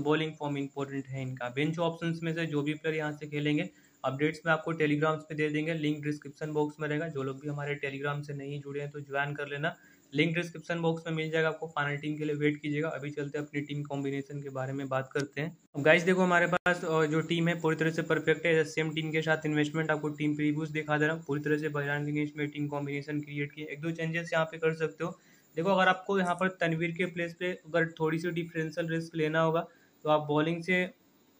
bowling form important है इनका bench option में से जो भी प्लेयर यहाँ से खेलेंगे अपडेट्स में आपको टेलीग्राम्स पे दे देंगे लिंक डिस्क्रिप्शन बॉक्स में रहेगा जो लोग भी हमारे टेलीग्राम से नहीं जुड़े हैं तो ज्वाइन कर लेना लिंक डिस्क्रिप्शन बॉक्स में मिल जाएगा आपको फाइनल टीम के लिए वेट कीजिएगा अभी चलते हैं अपनी टीम कॉम्बिनेशन के बारे में बात करते हैं अब गाइस देखो हमारे पास जो टीम है पूरी तरह से परफेक्ट है सेम टीम के साथ इन्वेस्टमेंट आपको टीम प्रीव्यूज दिखा दे रहा हूँ पूरी तरह से बहरान के इसमें टीम कॉम्बिनेशन क्रिएट किया एक दो चेंजेस यहाँ पे कर सकते हो देखो अगर आपको यहाँ पर तनवीर के प्लेस पर अगर थोड़ी सी डिफरेंशियल रिस्क लेना होगा तो आप बॉलिंग से